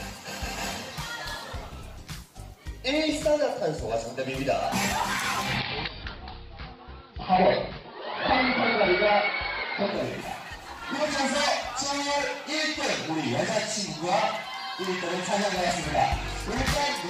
일산화탄소가 정답입니다. 4월 황산가리가 정답입니다. 이번 장소 합체 1등 우리 여자친구가 1등을 차지한 것 같습니다.